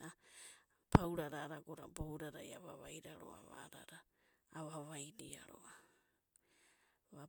paurada a'dada agoda boudadai ava'vaidiroava a'adada ava'vaidiroava,